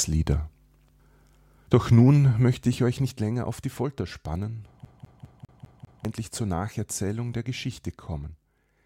Volkslieder. Doch nun möchte ich euch nicht länger auf die Folter spannen endlich zur Nacherzählung der Geschichte kommen.